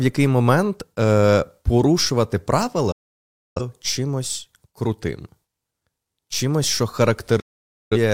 який момент е, порушувати правила чимось крутим, чимось, що характеризує